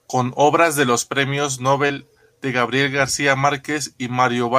Con obras de los premios nobel de Gabriel García Márquez y Mario